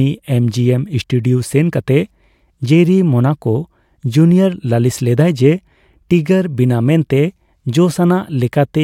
MGM studio ᱥᱮᱱ ᱠᱟᱛᱮ Jerry ᱢᱳᱱᱟᱠᱳ ᱡᱩᱱᱤᱭᱚᱨ ᱞᱟᱞᱤᱥ ᱞᱮᱫᱟᱭ ᱡᱮ, ᱴᱤᱜᱟᱨ ᱵᱤᱱᱟᱹ ᱢᱮᱱᱛᱮ ᱡᱚᱥ ᱟᱱᱟᱜ ᱞᱮᱠᱟᱛᱮ